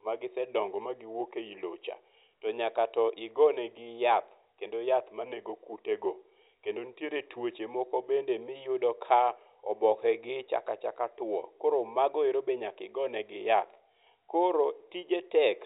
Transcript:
magisedongo ma giwuok e yi lo cha to nyaka to igo negi yath kendo yath manego kute go. Kendo nitiere tuoche moko bende miyudo ka oboke gi chako achaka tuo. Koro magoero bende nyaka igo ne gi yath. Koro tije tek.